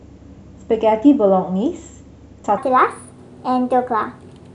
Spaghetti Bolognese Tortillas and Dhokla